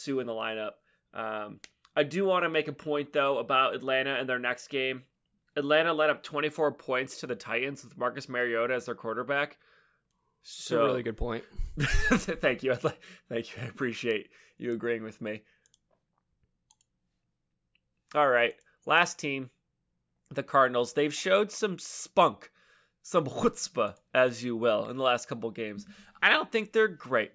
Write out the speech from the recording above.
Suh in the lineup. Um, I do want to make a point, though, about Atlanta and their next game. Atlanta led up 24 points to the Titans with Marcus Mariota as their quarterback. So, really good point. thank you. Thank you. I appreciate you agreeing with me. All right. Last team, the Cardinals. They've showed some spunk, some chutzpah, as you will, in the last couple games. I don't think they're great.